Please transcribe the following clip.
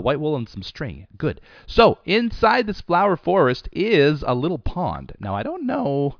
white wool and some string. Good. So inside this flower forest is a little pond. Now I don't know